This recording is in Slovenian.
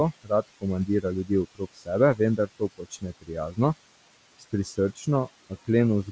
rad komandira ljudi okrog sebe, vendar to počne prijazno, s prisrčno, a kleno